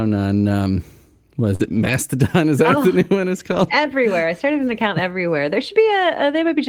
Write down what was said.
on. Um, was it Mastodon? Is that oh, what the oh, new one is called? Everywhere. I started an account everywhere. There should be a, a there might be